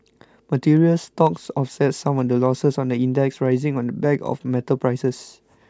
materials stocks offset some of the losses on the index rising on the back of metals prices